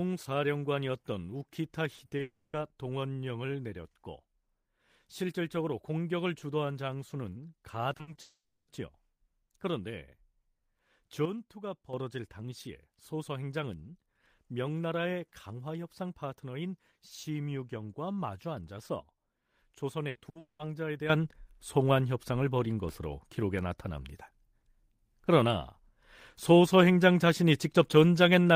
총사령관이었던 우키타 히데이에가 동원령을 내렸고 실질적으로 공격을 주도한 장수는 가등청정이었지요. 그런데 전투가 벌어질 당시에 소서 행장은 명나라의 강화 협상 파트너인 심유경과 마주 앉아서 조선의 두 왕자에 대한 송환 협상을 벌인 것으로 기록에 나타납니다. 그러나 소서행장 자신이 직접 전장에 나가지